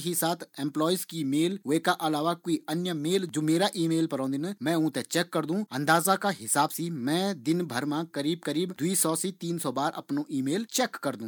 इम्प्लॉइज की मेल, विका अलावा जू अन्य मेल आयां रंदिन मैं ऊँ थें चेक करदू। अंदाजतन मैं दिन भर मा दो सौ से तीन सौ बार ईमेल चेक करदू।